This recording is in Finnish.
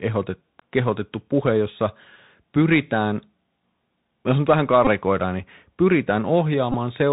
ehdotettu, kehotettu puhe, jossa pyritään, jos nyt vähän karrikoidaan, niin pyritään ohjaamaan